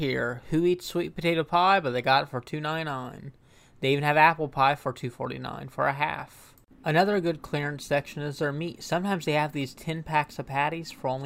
here. Who eats sweet potato pie, but they got it for $2.99. They even have apple pie for $2.49 for a half. Another good clearance section is their meat. Sometimes they have these 10 packs of patties for only